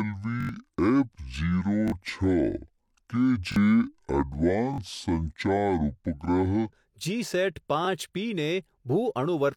F zero છ કે જે, એડવાન્સ્ડ સંચાર ઉપગ્રહ જીસેટ પાંચ પી ને, ભૂ